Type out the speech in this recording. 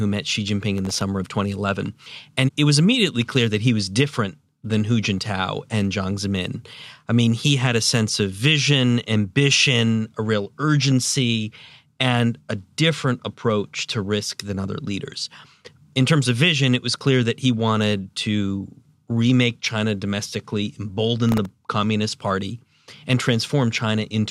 who met Xi Jinping in the summer of 2011. And it was immediately clear that he was different than Hu Jintao and Jiang Zemin. I mean, he had a sense of vision, ambition, a real urgency, and a different approach to risk than other leaders. In terms of vision, it was clear that he wanted to remake China domestically, embolden the Communist Party, and transform China into